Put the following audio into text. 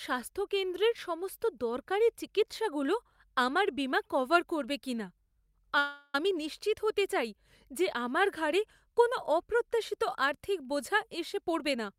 স্বাস্থ্য কেন্দ্রের সমস্ত দরকারি চিকিৎসাগুলো আমার বীমা কভার করবে কিনা। আমি নিশ্চিত হতে চাই যে আমার ঘাড়ে কোনও অপ্রত্যাশিত আর্থিক বোঝা এসে পড়বে না।